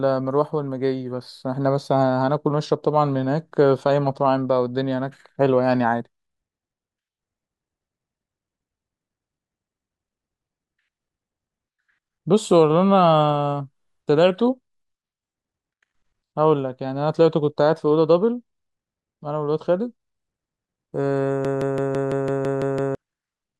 المروح والمجي بس احنا بس هناكل ونشرب طبعا من هناك في اي مطاعم بقى والدنيا هناك حلوه يعني عادي بص هو اللي انا طلعته هقول لك يعني انا طلعت كنت قاعد في اوضه دبل انا والواد خالد آه